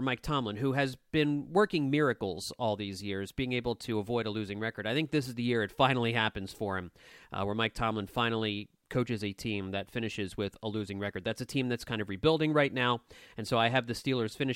Mike Tomlin, who has been working miracles all these years, being able to avoid a losing record, I think this is the year it finally happens for him, uh, where Mike Tomlin finally coaches a team that finishes with a losing record. That's a team that's kind of rebuilding right now. And so I have the Steelers finishing